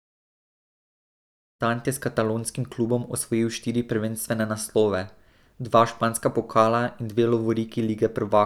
Španski reprezentant je s katalonskim klubom osvojil štiri prvenstvene naslove, dva španska pokala in dve lovoriki lige